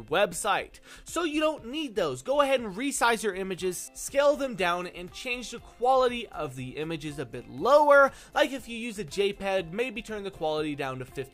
website. So you don't need those. Go ahead and resize your images, scale them down, and change the quality of the images a bit lower. Like if you use a JPEG, maybe turn the quality down to